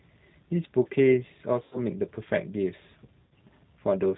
these bouquets also make the perfect gifts for those